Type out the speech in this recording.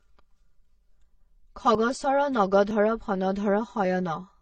খগচৰ নগধৰ ফনধৰ শয়ন।